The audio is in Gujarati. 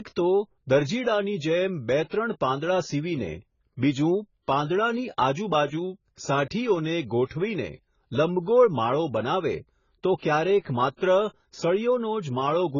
એક તો, દરજીડાની જેમ, બે ત્રણ પાંદડા સીવીને, બીજું, પાંદડાની આજુબાજુ, સાંઠીઓને, ગોઠવીને, લંબગોળ માળો બનાવે, તો, ક્યારેક માત્ર, સળીઓનોજ માળો